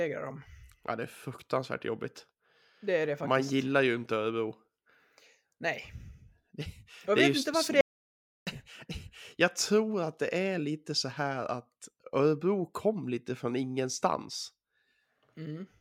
besegra dem. Ja, det är fruktansvärt jobbigt. Det är det faktiskt. Man gillar ju inte Örebro. Nej. jag vet just, inte varför det, egentligen. Jag tror att det är lite så här att Örebro kom lite från ingenstans. Mm.